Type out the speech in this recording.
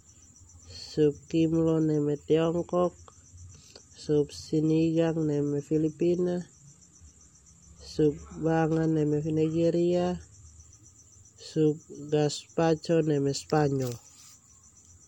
sup kimlo neme Tiongkok, sup sinigang neme Filipina, sup banga neme Nigeria, sup gazpacho neme Spanyol.